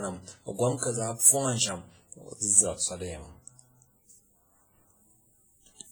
karam, awan kaza a̱ pfong ansham, azizrak swat giyeni